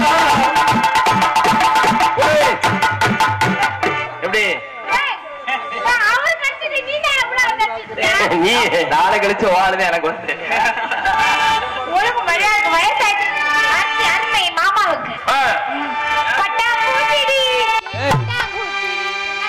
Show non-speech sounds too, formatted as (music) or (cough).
(laughs) நீ நாளை கழிச்சு ஓடுது எனக்கு வந்து உனக்கு மரியாதைக்கு வயசாச்சு அடுத்து மாமாவுக்கு